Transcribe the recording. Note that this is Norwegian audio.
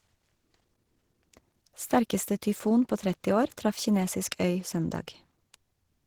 Sterkeste tyfon på 30 år traff kinesisk øy søndag.